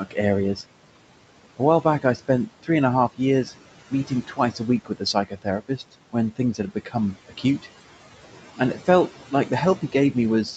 areas. A while back, I spent three and a half years meeting twice a week with a psychotherapist when things had become acute and it felt like the help he gave me was